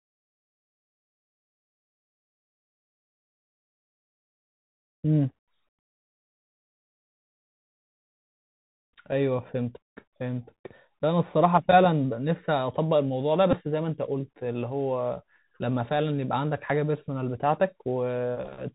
امم ايوه فهمتك فهمتك لا انا الصراحه فعلا نفسي اطبق الموضوع ده بس زي ما انت قلت اللي هو لما فعلا يبقى عندك حاجه بيرسونال بتاعتك وتعيش